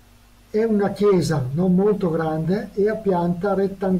È una chiesa non molto grande e a pianta